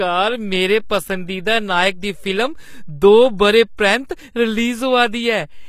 मेरे पसंदीदा नायक दी फिल्म दो बʼरें परैंत्त रिलीज होआ दी ऐ,